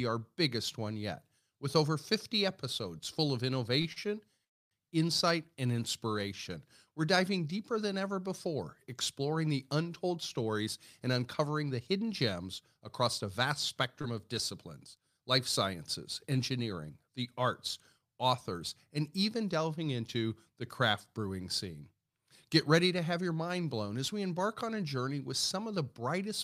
our biggest one yet, with over 50 episodes full of innovation, insight, and inspiration. We're diving deeper than ever before, exploring the untold stories and uncovering the hidden gems across a vast spectrum of disciplines life sciences, engineering, the arts, authors, and even delving into the craft brewing scene. Get ready to have your mind blown as we embark on a journey with some of the brightest